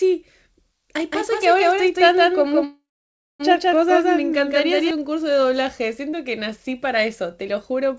sí. Ay, pasa que ahora estoy tan con muchas cosas, me encantaría hacer un curso de doblaje, siento que nací para eso, te lo juro